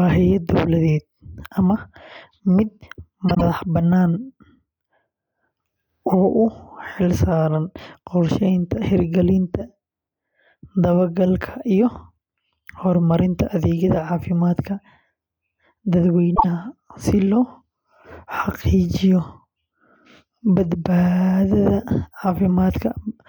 hay’ad dawladeed ama mid madaxbannaan oo u xilsaaran qorsheynta, hirgelinta, dabagalka, iyo horumarinta adeegyada caafimaadka dadweynaha si loo xaqiijiyo badbaadada caafimaadka